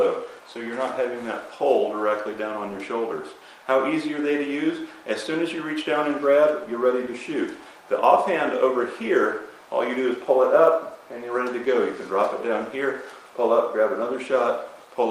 So you're not having that pull directly down on your shoulders. How easy are they to use? As soon as you reach down and grab, you're ready to shoot. The offhand over here all you do is pull it up and you're ready to go. You can drop it down here, pull up, grab another shot, pull